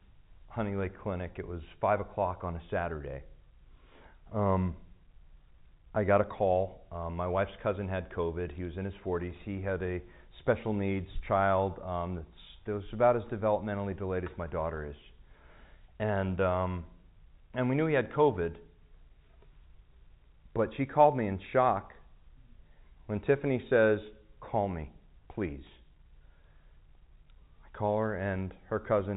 Honey Lake Clinic, it was five o'clock on a Saturday. Um, I got a call. Um, my wife's cousin had COVID. He was in his 40s. He had a special needs child um, that's, that was about as developmentally delayed as my daughter is. And, um, and we knew he had COVID, but she called me in shock when Tiffany says, Call me, please call her, and her cousin